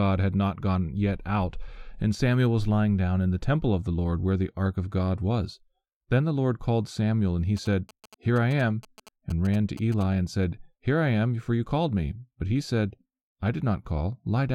God had not gone yet out, and Samuel was lying down in the temple of the Lord where the ark of God was. Then the Lord called Samuel, and he said, Here I am, and ran to Eli and said, Here I am, for you called me. But he said, I did not call; lie